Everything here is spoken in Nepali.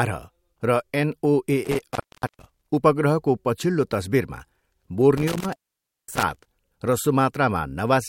बाह्र र एनओएए उपग्रहको पछिल्लो तस्वीरमा बोर्नियोमा र सुमात्रामा